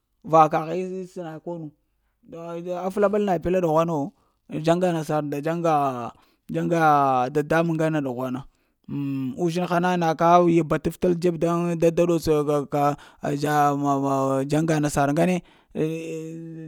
va kaghe səna ko nu ah aflaɓal na pla ɗughwa no dzaŋga nasar nda dzaŋgaa ah dzaŋgaa dada muŋ ŋgana dugh wana, oh mm uzhinha na na ka yibataf tal dzeb daŋ da ɗots dzaŋga nasar ŋgane